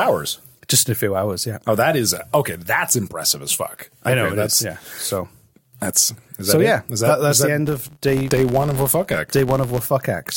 hours. Just in a few hours, yeah. Oh, that is okay. That's impressive as fuck. I know okay, that's is, yeah. So that's so. yeah, is that, that's is the that end of day day one of act. Day one of fuck So.